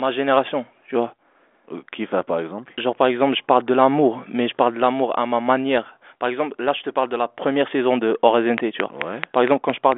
ma génération, tu vois. Euh, qui fait par exemple Genre par exemple, je parle de l'amour, mais je parle de l'amour à ma manière. Par exemple, là, je te parle de la première saison de Horizonte, tu vois. Par exemple, quand je parle